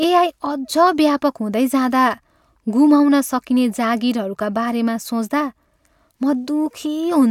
AI अझ व्यापक हुँदै जाँदा गुमाउन सकिने जागिरहरूका बारेमा सोच्दा म दुखी